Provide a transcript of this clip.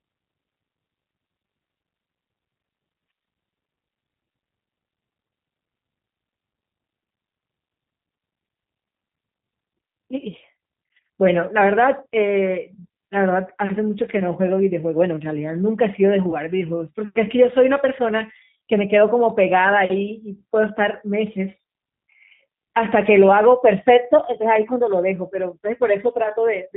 Y- Bueno, la verdad, eh, la verdad, hace mucho que no juego videojuegos. Bueno, en realidad nunca he sido de jugar videojuegos, porque es que yo soy una persona que me quedo como pegada ahí y puedo estar meses hasta que lo hago perfecto, entonces ahí es cuando lo dejo, pero entonces por eso trato de,